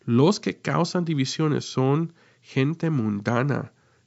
los que causan divisiones son gente mundana,